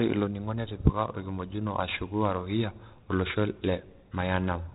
ilo ningo netipika orkimojino ashuku Warohingya olosho le Myanmar.